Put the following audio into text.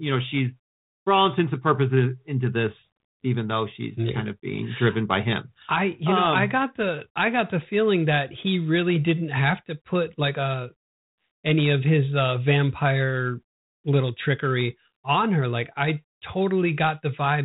you know she's for all intents and purposes into this even though she's yeah. kind of being driven by him. I you know, I um, got the I got the feeling that he really didn't have to put like a uh, any of his uh, vampire little trickery on her. Like I totally got the vibe